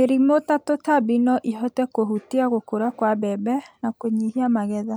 Mĩrimũ ta tũtambi no ihote kũhutia gũkũra kwa mbembe na kũnyihia magetha.